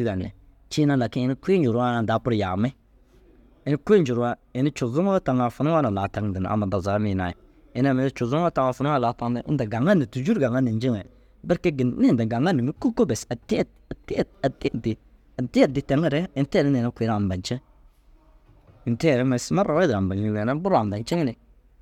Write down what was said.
danni. Ciina lakin ini kui njugurugaa na daa buru yaammi. Ini kui ncugurugaa ini cuzuŋoo taŋaa funuŋoo na laa taŋi ntin nai amma dazaga miginai. Ini ai mire cuzuŋoo taŋaa funuŋoo laa taŋaa. Inda gaŋane tûjur gaŋane nimjiŋai berke ginna inda gaŋanimmi kûko bes addii ad addii ad addii addii addii addii teŋare ini teere neere kui ru ampa nce. Ini tee re mes marrawahid di ampanciŋ dige ina buru ampaciŋ ni,